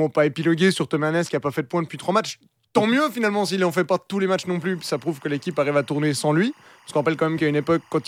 pas épiloguer sur thomas qui n'a pas fait de point depuis trois matchs tant mieux finalement s'il en fait pas tous les matchs non plus. Ça prouve que l'équipe arrive à tourner sans lui. Parce qu'on rappelle quand même qu'à une époque, quand